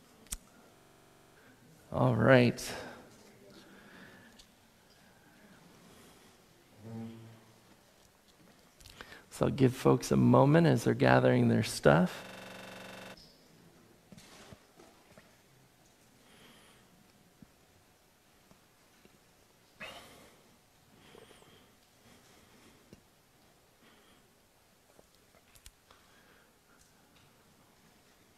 All right. So I'll give folks a moment as they're gathering their stuff.